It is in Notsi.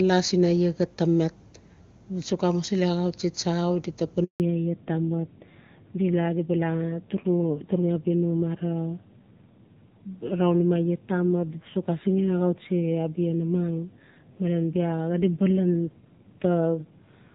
la siin iaa audi ta punami aia tamat dila di bale turangi abia no mana raunim aia tamat di suk asingen axautsi namang malen balan ta